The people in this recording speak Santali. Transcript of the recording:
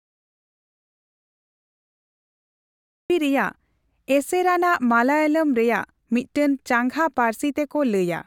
ᱦᱚᱲᱠᱚ ᱟᱨᱵᱤ ᱨᱮᱭᱟᱜ ᱮᱥᱮᱨᱟᱱᱟᱜ ᱢᱟᱞᱟᱭᱟᱞᱚᱢ ᱨᱮᱭᱟᱜ ᱢᱤᱫᱴᱮᱱ ᱪᱟᱸᱜᱟ ᱯᱟᱹᱨᱥᱤ ᱛᱮᱠᱚ ᱞᱟᱹᱭᱟ ᱾